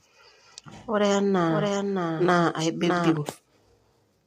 ore enaa naa aibibiu